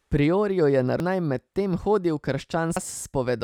Priorju je naj medtem hodi v krščansko vas